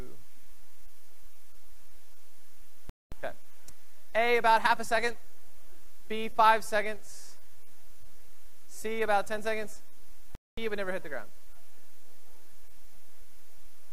okay. A about half a second, B five seconds, C about 10 seconds, D would never hit the ground.